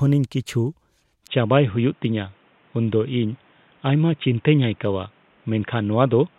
ᱤᱧ ᱠᱤᱪᱷᱩ ᱪᱟᱵᱟᱭ ᱦᱩᱭᱩᱜ ᱛᱤᱧᱟᱹ ᱩᱱᱫᱚ ᱤᱧ ᱟᱭᱢᱟ ᱪᱤᱱᱛᱟᱹᱧ ᱟᱭᱠᱟᱹᱣᱟ ᱢᱮᱱᱠᱷᱟᱱ ᱱᱚᱶᱟ ᱫᱚ